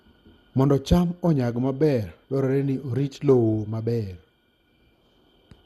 Mondo cham onyag maber, dwarore ni orit lowo maber